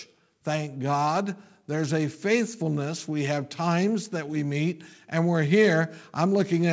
thank God there's a faithfulness. We have times that we meet and we're here. I'm looking